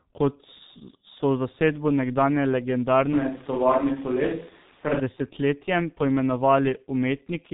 kot so zasedbo nekdanje legendarne tovarne koles pred desetletjem poimenovali umetniki,